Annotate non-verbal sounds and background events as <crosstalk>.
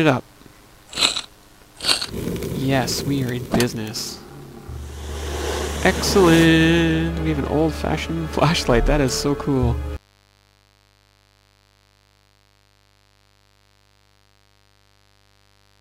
up yes, we are in business. Excellent! We have an old-fashioned <laughs> flashlight. That is so cool.